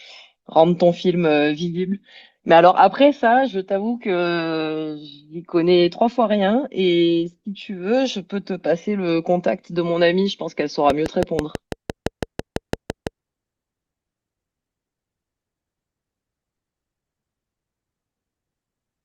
rendre ton film euh, visible. Mais alors après ça, je t'avoue que euh, j'y connais trois fois rien et si tu veux, je peux te passer le contact de mon amie, je pense qu'elle saura mieux te répondre.